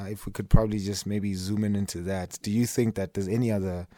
if we could probably just maybe zoom in into that do you think that there's any other